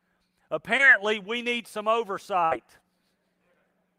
Apparently, we need some oversight.